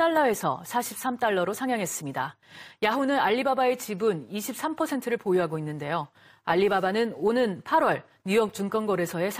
43달러로 상향했습니다. 야후는 알리바바의 지분 23%를 보유하고 있는데요. 알리바바는 오는 8월 뉴욕 증권거래소에